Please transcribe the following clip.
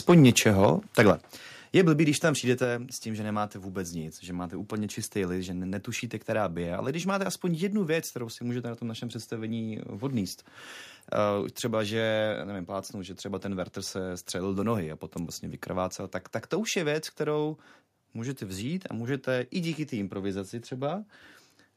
aspoň něčeho. Takhle. Je blbý, když tam přijdete s tím, že nemáte vůbec nic, že máte úplně čistý lid, že netušíte, která bije, ale když máte aspoň jednu věc, kterou si můžete na tom našem představení odníst, eh, třeba, že, nevím, plácnu, že třeba ten Werther se střelil do nohy a potom vlastně vykrvácel, tak, tak to už je věc, kterou můžete vzít a můžete i díky té improvizaci třeba